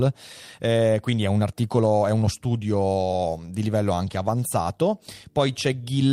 Eh, quindi è un articolo, è uno studio di livello anche avanzato. Poi c'è